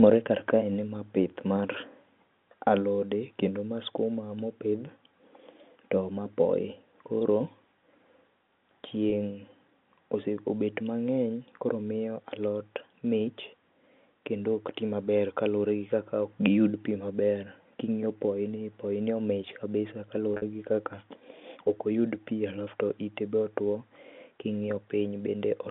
timore kar kae ni ma pith mar alode kendo ma skuma mopidh to ma poi. Koro, chieng' osego bet mangeny koro miyo alot mich kendo ok tii maber kaluore gi kaka ok giyud pii maber. Kingiyo poi ni poi ni omich kabisa kaluore gi kaka ok oyud pii alafu to ite be otuo ,kingiyo piny bende